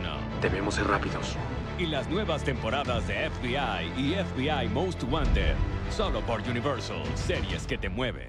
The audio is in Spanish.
Debemos ser rápidos. Y las nuevas temporadas de FBI y FBI Most Wanted, solo por Universal, series que te mueven.